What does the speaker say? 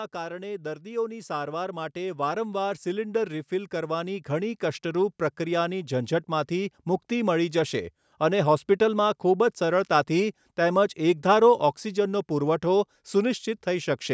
કારણે દર્દીઓની સારવાર માટે વારંવાર સિલિન્ડર રીફિલ કરવાની ઘણી કષ્ટરૂપ પ્રક્રિયાની ઝંઝટમાંથી મુક્તિ મળી જશે અને હોસ્પિટલમાં ખૂબ જ સરળતાથી તેમજ એકધારો ઓક્સિજનનો પુરવઠો સુનિશ્ચિત થઈ શકશે.